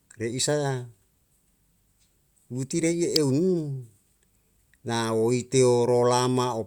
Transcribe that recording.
re isa wuti rie eu nu na woiteo roloma